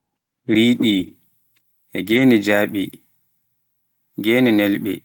ridi, ngene njaaɓi